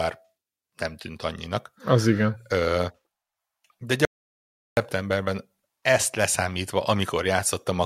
bár nem tűnt annyinak. Az igen. Ö, de szeptemberben ezt leszámítva, amikor játszottam,